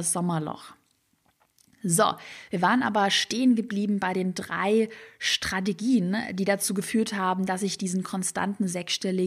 das Sommerloch. So, wir waren aber stehen geblieben bei den drei Strategien, die dazu geführt haben, dass ich diesen konstanten sechsstelligen